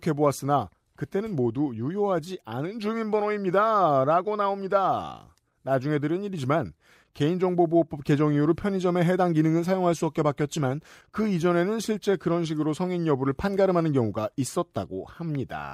보았으나 그때는 모두 유효하지 않은 주민번호입니다. 라고 나옵니다. 나중에 들은 일이지만 개인정보보호법 개정 이후로 편의점에 해당 기능은 사용할 수 없게 바뀌었지만 그 이전에는 실제 그런 식으로 성인 여부를 판가름하는 경우가 있었다고 합니다.